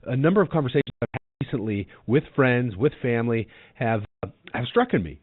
a number of conversations I've had recently with friends, with family, have have struck in me